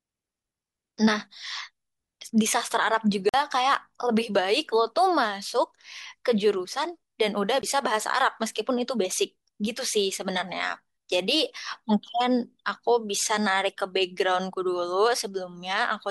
Nah, di sastra Arab juga kayak lebih baik lo tuh masuk ke jurusan dan udah bisa bahasa Arab meskipun itu basic gitu sih sebenarnya. Jadi mungkin aku bisa narik ke backgroundku dulu sebelumnya aku